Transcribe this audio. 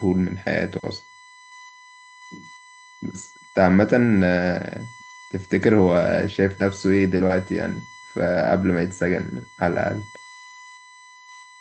من حياته أصلا بس انت عامة آه، تفتكر هو شايف نفسه ايه دلوقتي يعني فقبل ما يتسجن على الأقل